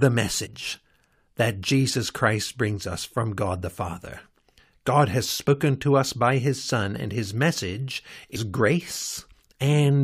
the message that Jesus Christ brings us from God the Father. God has spoken to us by his Son, and his message is grace and